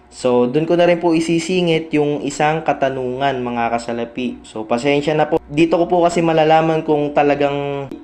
So, dun ko na rin po isisingit yung isang katanungan mga kasalapi. So, pasensya na po. Dito ko po kasi malalaman kung talagang